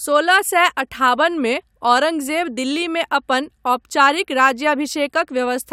सोलह सए अठाबनमे औरङ्गजेब दिल्लीमे अपन औपचारिक राज्याभिषेकक व्यवस्था